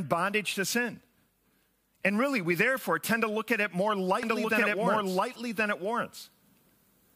bondage to sin. And really, we therefore tend to look at it more lightly than it warrants.